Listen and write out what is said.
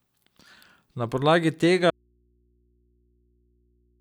Na podlagi tega